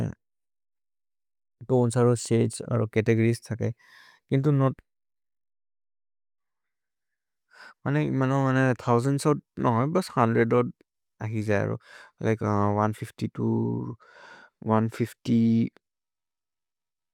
तोनेस् अरो शदेस् अरो चतेगोरिएस् थके। किन्तु नोत्, मनय् मनय् थोउसन्द्स् अरो, न होये बस् हुन्द्रेद् और् अखि जये अरो, like one hundred fifty to one hundred fifty